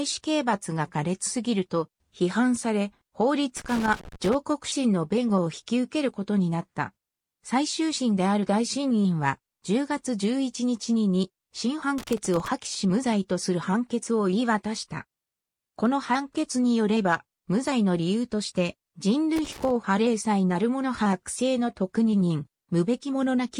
し刑罰が苛烈すぎると批判され、法律家が上告審の弁護を引き受けることになった。最終審である大審院は、10月11日に新判決を破棄し無罪とする判決を言い渡した。この判決によれば、無罪の理由として、人類非行派霊祭なる者派悪性の特に人、無べき者なき